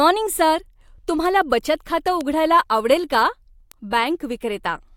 Morning sir! तुम्हाला बचत खातं उघडायला आवडेल का? बँक विक्रेता